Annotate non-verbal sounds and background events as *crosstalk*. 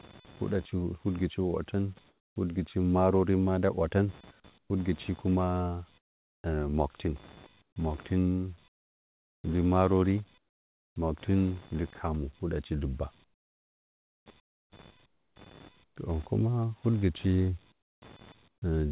hudachi hudgɨchi ‘watən hudgɨchi marore manda ‘watən hudgɨchi kuma *hesitation* mauktin mauktin dɨ marore mauktin kamu hudachi dɨgba toh kuma hudgɨchi